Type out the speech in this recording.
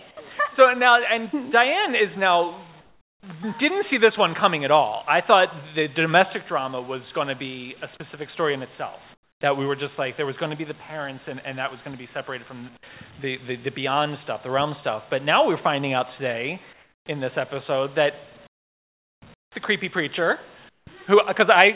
so now, and Diane is now didn't see this one coming at all. I thought the domestic drama was going to be a specific story in itself. That we were just like, there was going to be the parents, and, and that was going to be separated from the, the, the beyond stuff, the realm stuff. But now we're finding out today in this episode that the creepy preacher, who, because I